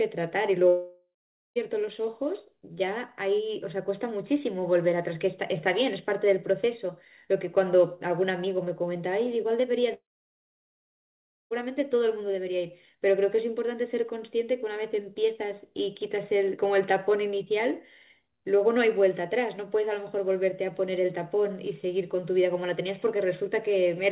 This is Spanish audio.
que tratar. Y luego, abierto los ojos, ya hay, o sea, cuesta muchísimo volver atrás, que está, está bien, es parte del proceso. Lo que cuando algún amigo me comenta, ay, igual debería seguramente todo el mundo debería ir, pero creo que es importante ser consciente que una vez empiezas y quitas el, como el tapón inicial, luego no hay vuelta atrás. No puedes a lo mejor volverte a poner el tapón y seguir con tu vida como la tenías porque resulta que